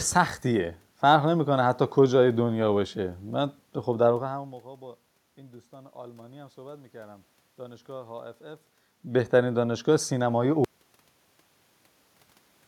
سختیه فرق نمیکنه حتی کجای دنیا باشه من خب در واقع همون موقع با این دوستان آلمانی هم صحبت میکردم دانشگاه اف بهترین دانشگاه سینمای اروپا